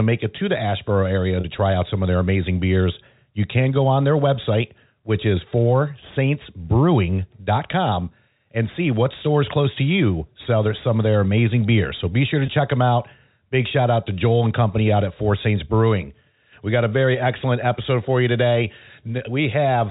make it to the Asheboro area to try out some of their amazing beers, you can go on their website, which is 4saintsbrewing.com, and see what stores close to you sell their, some of their amazing beers. So be sure to check them out. Big shout out to Joel and company out at Four Saints Brewing. We got a very excellent episode for you today. We have